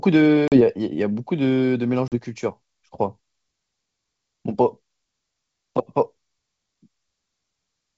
de, y a, il y a beaucoup de, de mélange cultures, je crois. Bon, pas- pas- pas-